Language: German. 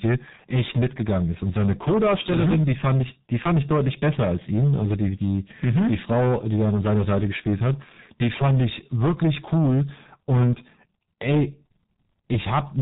echt mitgegangen ist. Und seine Co-Darstellerin, mhm. die fand ich, die fand ich deutlich besser als ihn. Also die, die, mhm. die Frau, die dann an seiner Seite gespielt hat, die fand ich wirklich cool. Und ey, ich habe